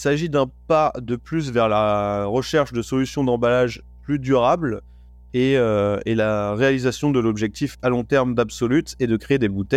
s'agit d'un pas de plus vers la recherche de solutions d'emballage plus durables et, la réalisation de l'objectif à long terme d'Absolute et de créer des bouteilles